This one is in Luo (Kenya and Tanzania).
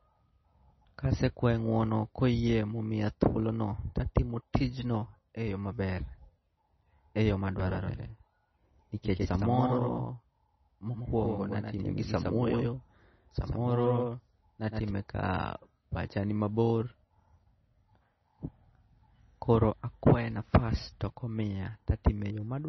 , kasekwaye ngu'ono koyie ma omiya thuolono to atimo tijno e yo maber, e yo madwarore, nikech samoro mokuongo' natime gi samuoyo, samoro natime ka pacha ni mabor koro akwaye nafas to komiya to atime e yo